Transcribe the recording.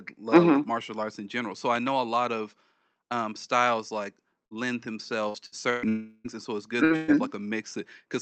love mm-hmm. martial arts in general. So I know a lot of um, styles like lend themselves to certain and so it's good mm-hmm. that you have mm-hmm. like a mix because